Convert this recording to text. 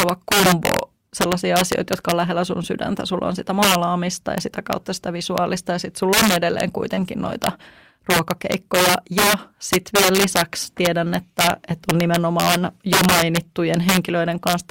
kombo sellaisia asioita, jotka on lähellä sun sydäntä. Sulla on sitä maalaamista ja sitä kautta sitä visuaalista ja sitten sulla on edelleen kuitenkin noita ruokakeikkoja. Ja sitten vielä lisäksi tiedän, että, että on nimenomaan jo mainittujen henkilöiden kanssa.